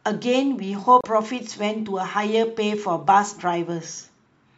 again we hope profits went to a higher pay for bus drivers